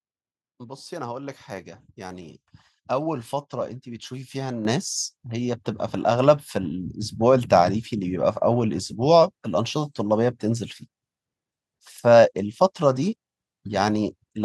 بصي أنا هقول لك حاجة يعني أول فترة أنت بتشوفي فيها الناس هي بتبقى في الأغلب في الأسبوع التعريفي اللي بيبقى في أول أسبوع الأنشطة الطلابية بتنزل فيه فالفترة دي يعني